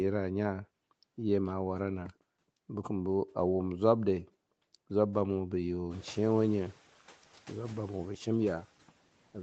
yira nga yi ma wara na bkem bi awum zwab di bi uyiu shwanye, awabba mu bi shimya, nab